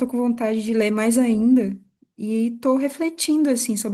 tô com vontade de ler mais ainda. E tô refletindo, assim, sobre